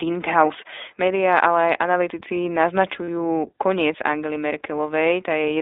Brinkhaus. Média, ale aj analytici naznačujú koniec Angely Merkelovej, tá je